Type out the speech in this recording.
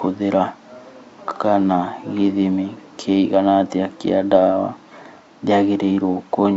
kũhũthĩra kana gĩthimi kĩigana atĩa kĩa ndawa njagĩrĩrwo kũnywa